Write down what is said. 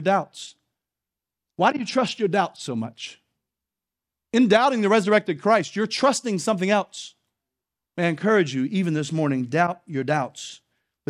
doubts. Why do you trust your doubts so much? In doubting the resurrected Christ, you're trusting something else. May I encourage you, even this morning, doubt your doubts. With